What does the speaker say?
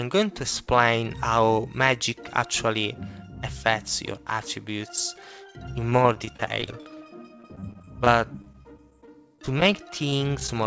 going to explain how magic actually affects your attributes in more detail. But to make things more